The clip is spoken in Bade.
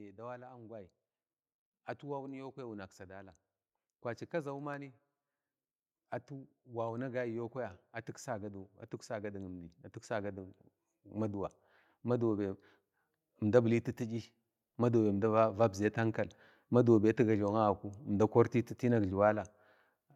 dawala angwai atu wawnuni wankasa dala kwachi kaza bani atu waunu agai yo kwaya atu iksaga dik əmdak maduwa, maduwa bai əmda vabuletu ti'yi əmda vabzatu ankal maduwa be amda kortetu chinik jluwala